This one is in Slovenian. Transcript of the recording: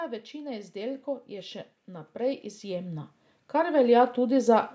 večine izdelkov je še naprej izjemna, kar velja tudi za